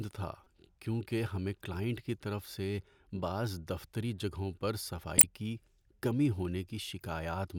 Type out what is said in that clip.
تھا کیونکہ ہمیں کلائنٹ کی طرف سے بعض دفتری جگہوں پر صفائی کی کمی ہونے کی شکایات